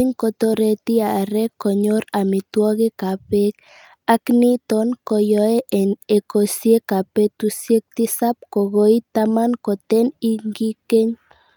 kotoreti aarek konyor amitwogik ak beek, ak niton keyoe en ekosiek ab betusiek tisap ko koit taman koten ingikeny.